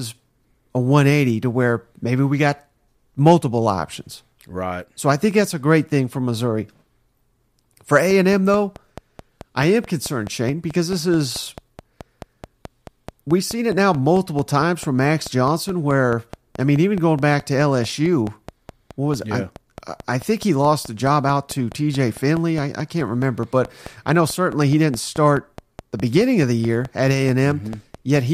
is a 180 to where maybe we got multiple options. Right. So I think that's a great thing for Missouri. For A&M though, I am concerned, Shane, because this is we've seen it now multiple times from Max Johnson where I mean even going back to LSU what was Yeah. I, I, think he lost the job out to TJ Finley. I, I, can't remember, but I know certainly he didn't start the beginning of the year at A and M. Mm-hmm. Yet he